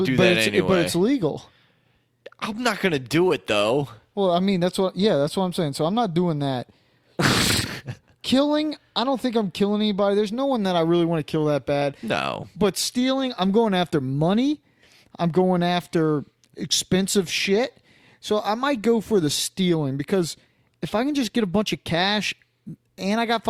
to do that anyway. It, but it's legal. I'm not gonna do it though. Well, I mean, that's what. Yeah, that's what I'm saying. So I'm not doing that. Killing, I don't think I'm killing anybody. There's no one that I really want to kill that bad. No. But stealing, I'm going after money. I'm going after expensive shit. So I might go for the stealing because if I can just get a bunch of cash and I got